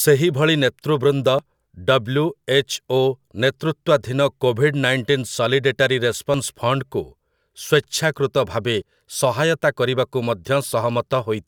ସେହିଭଳି ନେତୃବୃନ୍ଦ ଡବ୍ଲୁ.ଏଚ୍‌.ଓ. ନେତୃତ୍ୱାଧୀନ କୋଭିଡ୍ ନାଇଣ୍ଟିନ୍ ସଲିଡେଟାରି ରେସ୍ପନ୍ସ ଫଣ୍ଡକୁ ସ୍ୱେଚ୍ଛାକୃତ ଭାବେ ସହାୟତା କରିବାକୁ ମଧ୍ୟ ସହମତ